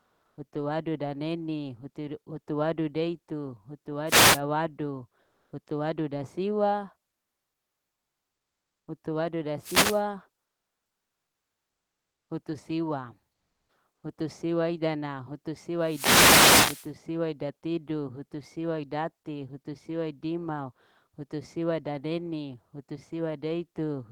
hutu wadu ida neni hutu wdu deitu hutu wadu uda waduhutu wadu ida siwa hutu waduuda siwa. hutu siwa. hutu siwa hidana huti siwa idua hutu siwa ide tidu hutu siwa idati huti siwa idimau hutu siwa dadeni hutu siwa ideitu